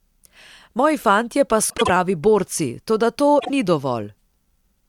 Moji fantje pa so pravi borci, toda to ni dovolj.